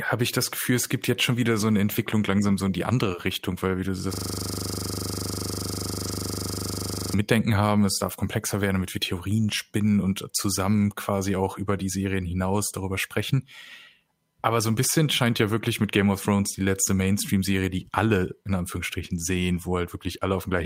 habe ich das Gefühl, es gibt jetzt schon wieder so eine Entwicklung langsam so in die andere Richtung, weil wie du das zum Mitdenken haben, es darf komplexer werden, damit wir Theorien spinnen und zusammen quasi auch über die Serien hinaus darüber sprechen. Aber so ein bisschen scheint ja wirklich mit Game of Thrones die letzte Mainstream-Serie, die alle in Anführungsstrichen sehen, wo halt wirklich alle auf dem gleichen